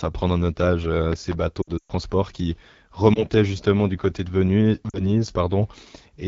à prendre en otage ces bateaux de transport qui remontaient justement du côté de Venise pardon,